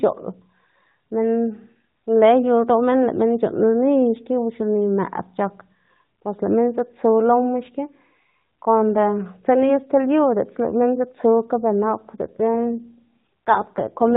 c̲h̲oꞌl, minn nle yu ldoꞌ minn lëꞌ minn c̲h̲uꞌnn lni xki o xilni mëꞌd c̲h̲ak bos lëꞌ minn ziꞌdsu loma xki, konde tsenil sti lyu, diꞌltsa lëꞌ minn ziꞌdsukga ber nap diꞌltsa igaꞌkda komid